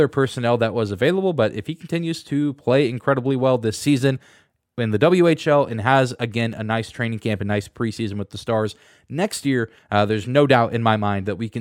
personnel that was available. But if he continues to play incredibly well this season, in the WHL and has again a nice training camp and nice preseason with the Stars next year. Uh, there's no doubt in my mind that we can